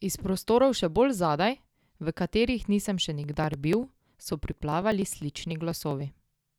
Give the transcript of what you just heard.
Iz prostorov še bolj zadaj, v katerih nisem še nikdar bil, so priplavali slični glasovi.